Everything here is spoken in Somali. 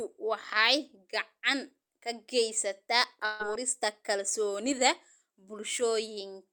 waxay gacan ka geysataa abuurista kalsoonida bulshooyinka.